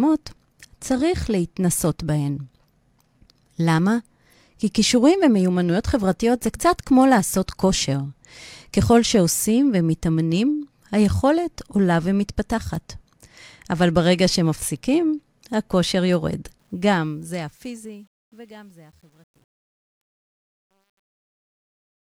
צריך להתנסות בהן. למה? כי כישורים ומיומנויות חברתיות זה קצת כמו לעשות כושר. ככל שעושים ומתאמנים, היכולת עולה ומתפתחת. אבל ברגע שמפסיקים, הכושר יורד. גם זה הפיזי וגם זה החברתי. והילדים שלנו מתאמנים